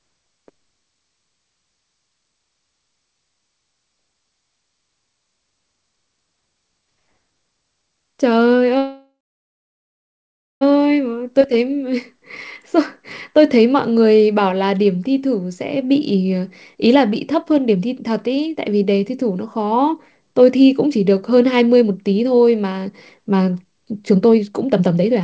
Trời ơi, tôi thấy Sao- Tôi thấy mọi người bảo là điểm thi thử sẽ bị ý là bị thấp hơn điểm thi thật ý tại vì đề thi thử nó khó. Tôi thi cũng chỉ được hơn 20 một tí thôi mà mà trường tôi cũng tầm tầm đấy rồi